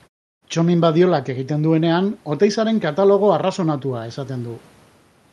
Txomin Badiolak egiten duenean Oteizaren katalogo arrazonatua esaten du.